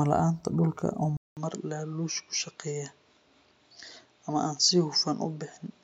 laanta dhulka oo marmar laaluush ku shaqeeya ama aan si hufan u bixin